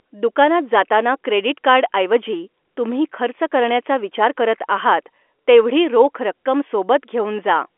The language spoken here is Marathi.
दुकानात जाताना क्रेडिट कार्डऐवजी तुम्ही खर्च करण्याचा विचार करत आहात तेवढी रोख रक्कम सोबत घेऊन जा.